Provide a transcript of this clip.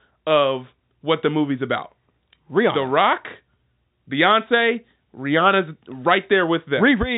of what the movie's about. Rihanna. The Rock, Beyonce, Rihanna's right there with them. Riri.